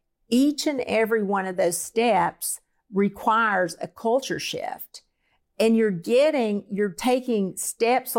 each and every one of those steps requires a culture shift. And you're getting, you're taking steps